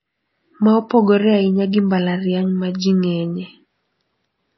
Ma opogore ahinya gi mbalariany ma ji ng`enye.